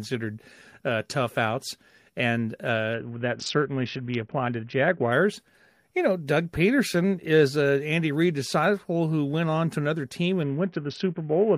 considered uh, tough outs, and uh, that certainly should be applied to the Jaguars. You know, Doug Pederson is an uh, Andy Reid disciple who went on to another team and went to the Super Bowl